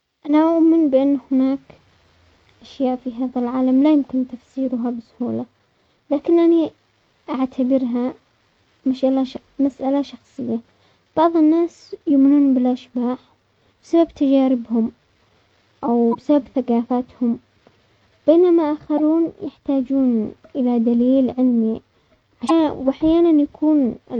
انا ومن بين هناك اشياء في هذا العالم لا يمكن تفسيرها بسهولة، لكنني اعتبرها مش انا مسألة شخصية، بعض الناس يؤمنون بالاشباح بسبب تجاربهم، ومسبب ثقافتهم بينما اخرون يحتاجون الى دليل علمي واحيانا يكون